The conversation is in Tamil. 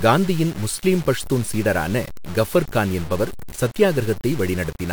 காந்தியின் முஸ்லீம் பஷ்தூன் சீடரான கஃபர் கான் என்பவர் சத்தியாகிரகத்தை வழிநடத்தினார்.